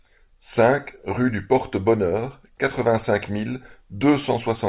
cinq rue du Porte-Bonheur, quatre-vingt-cinq mille deux cent